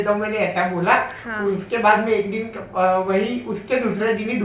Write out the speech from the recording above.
लेता हूँ मैंने ऐसा बोला हाँ। तो उसके बाद में एक दिन वही उसके दूसरे दिन ही